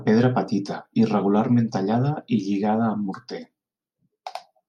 pedra petita, irregularment tallada, i lligada amb morter.